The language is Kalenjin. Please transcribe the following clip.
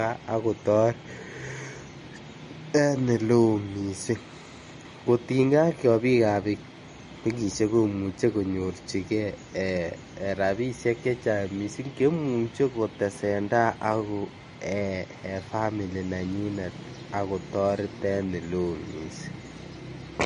gaa ak kotoret en Ole oo mising kotinygei ak chobik ab pikipikisiek komuche konyor chigei rabisiek chechang mising Che imuchei ko tesentai en family nenyinetvak ak kotoret en Ole oo mising